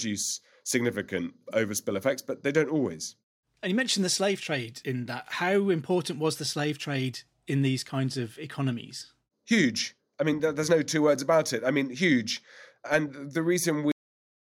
produce significant overspill effects, but they don't always. And you mentioned the slave trade in that. How important was the slave trade in these kinds of economies? huge. I mean, there's no two words about it. I mean, huge. And the reason